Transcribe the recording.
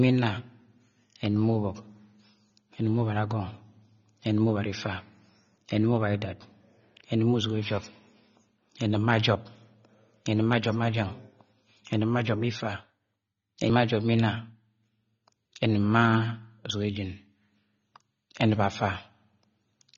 ma inna, enip ma ubọk, enṫp ma ubaragọng, enṫp–ma ubarifa, ẹntip ma ubaidad, enṫp ma uzuge jọp, enṫma jọp, enṫp ma jọp ma jẹng, ẹnṫp ma jọp ma ifa, ẹnṫp ma uzuge jin, enṫp afa,